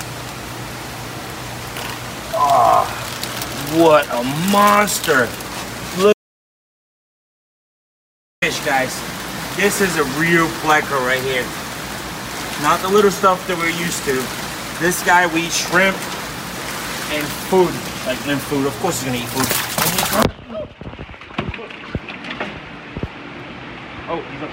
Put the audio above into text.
Oh, what a monster. Look fish, guys. This is a real pleco right here. Not the little stuff that we're used to. This guy, we eat shrimp and food. Like, and food. Of course he's gonna eat food. Oh, he's